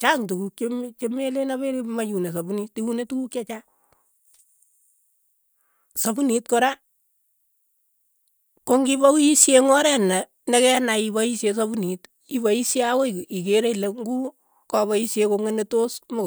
chaang tukuk che meleen apere maunii sapunit, iune tukuk che chaang, sapunit kora ko ng'ipaishe eng' oret ne- nekenai ipaishe sapunit, ipaishe akoi ii- ikeere ile ng'u kapaishe kong'et ne toos mokoi